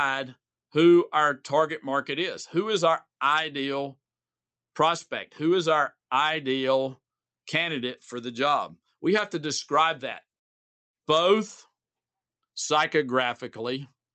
who our target market is. Who is our ideal prospect? Who is our ideal candidate for the job. We have to describe that both psychographically